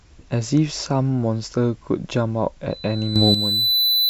as if some monster could jump out at any moment